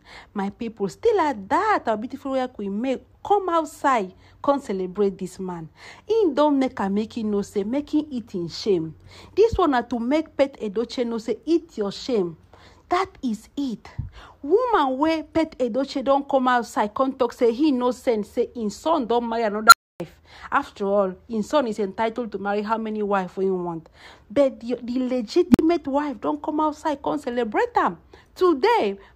my people still at that our beautiful royal queen may come outside come celebrate this man im don make am make im know say make im eat im shame This one na to make pet edochie know say eat your shame that is it woman where pet edochie don come outside come talk say he no sense say in son don marry another wife after all in son is entitled to marry how many wife you want but the, the legitimate wife don come outside come celebrate them. today